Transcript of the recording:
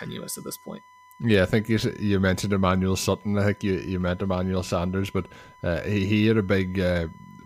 tenuous at this point. Yeah, I think you you mentioned Emmanuel Sutton. I think you, you meant Emmanuel Sanders, but uh, he, he had a big uh,